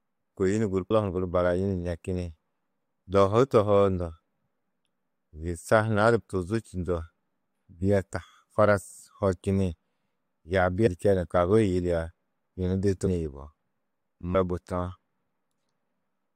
kôi hunu guru, kollo hunu barayunu nekini, dohu tohoo ndo, sa huna du tuzu čî ndo, haras hočini, yaabi di čenu kagii yili a yunu didi tuganîe yugó, muro bôtu-ã.